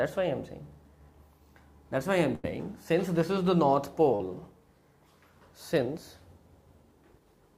that's why i'm saying that's why i'm saying since this is the north pole since